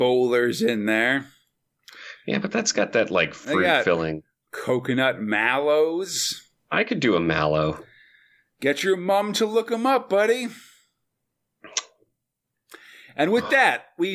bowlers in there. Yeah, but that's got that like fruit filling. Coconut mallows. I could do a mallow. Get your mum to look them up, buddy. And with that, we